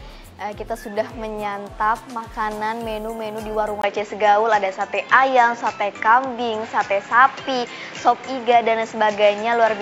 eh, kita sudah menyantap makanan menu-menu di warung Lece Segaul ada sate ayam, sate kambing, sate sapi, sop iga dan sebagainya luar